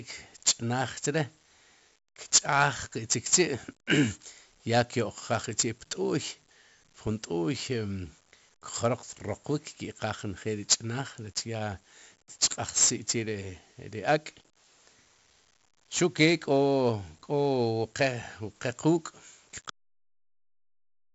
ch'naaj chre kch'aaj que chikchi' ya kyo'q qaaj k'chi'pt'u'y pjun t'u'y e jroq troqewik ki' qaaj njeel ri ch'naaj rech ya tchq'ajxik chi'ri ak' xuq ke k'o k'o qe wu qe quuk' kqaaj